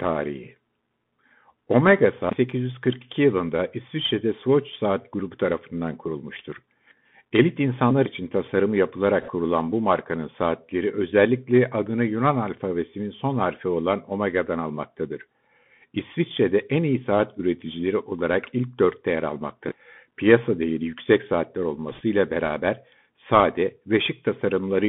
tarihi Omega saat 1842 yılında İsviçre'de Swatch Saat grubu tarafından kurulmuştur. Elit insanlar için tasarımı yapılarak kurulan bu markanın saatleri özellikle adını Yunan alfabesinin son harfi olan Omega'dan almaktadır. İsviçre'de en iyi saat üreticileri olarak ilk dörtte yer almaktadır. Piyasa değeri yüksek saatler olmasıyla beraber sade ve şık tasarımlarıyla